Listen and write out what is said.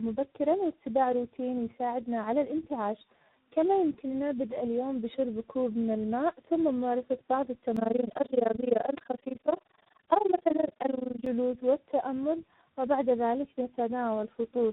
مبكراً, واتباع روتين يساعدنا على الإنتعاش, كما يمكننا بدء اليوم بشرب كوب من الماء, ثم ممارسة بعض التمارين الرياضية الخفيفة, أومثلاً, الجلوس والتأمل, وبعد ذلك نتناول فطور